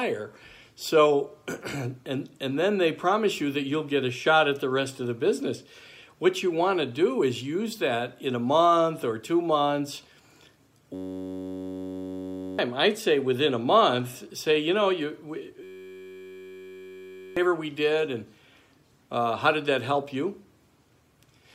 So, and, and then they promise you that you'll get a shot at the rest of the business. What you want to do is use that in a month or two months time. I'd say within a month, say, you know, you, favor we did and uh, how did that help you?